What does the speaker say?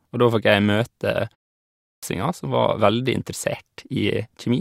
Og da fikk jeg møte førsteklassinger som var veldig interessert i kjemi.